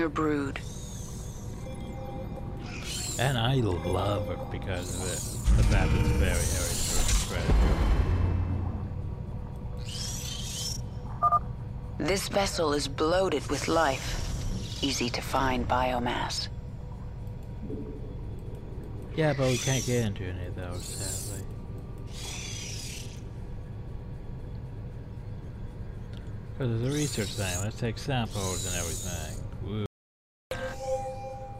your brood. And I love it because of it. The map is very, very This vessel is bloated with life. Easy to find biomass. Yeah, but we can't get into any of those. Because it's a research thing. Let's take samples and everything. Woo.